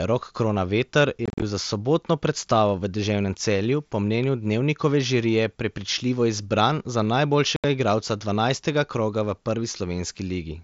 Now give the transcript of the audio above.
Rok Kronaveter je bil za sobotno predstavo v deževnem Celju po mnenju Dnevnikove žirije prepričljivo izbran za najboljšega igralca dvanajstega kroga v prvi slovenski ligi.